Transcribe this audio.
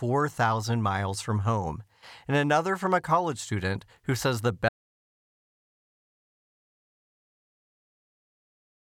4,000 miles from home, and another from a college student who says the best college